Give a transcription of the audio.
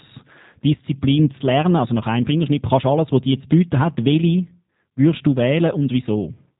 Disziplin zu lernen. Also nach einem Fingerschnipp kannst du alles, was die jetzt bieten hat. Welche würdest du wählen und wieso?